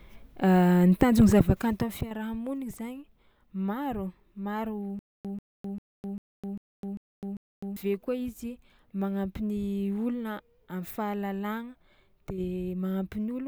Ny tanjon'ny zavakanto am'fiarahamony zainy maro maro avy eo koa izy magnampy ny ologna am'fahalalagna de manampy ny